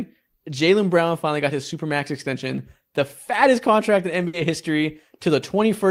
Jaylen Brown finally got his Supermax extension, the fattest contract in NBA history, to the 21st